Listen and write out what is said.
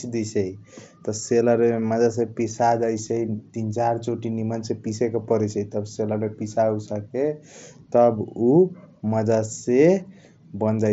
पिसदेईसई । तह सेलरमे माजासे पीसाजाईसइ तिन चार चोटी निमन्से पिसेके परैसइ तब सेलरमे पीसउसाके तब ऊ माजासे बनजाइ